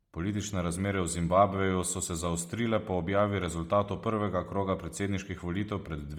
Politične razmere v Zimbabveju so se zaostrile po objavi rezultatov prvega kroga predsedniških volitev pred